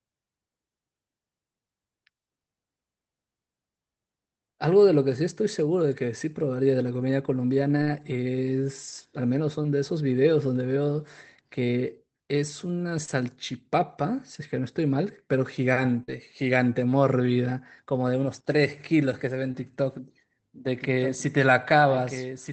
Algo de lo que sí estoy seguro de que sí probaría de la comida colombiana es, al menos son de esos videos donde veo que es una salchipapa, si es que no estoy mal, pero gigante, gigante, mórbida, como de unos 3 kilos que se ve en TikTok, de que si te la acabas, sí,